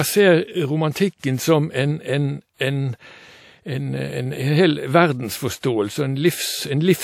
ser romantikken som en en en en en en hel verdensforståelse og en livs en